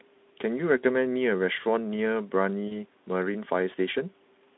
can you recommend me a restaurant near Brani Marine Fire Station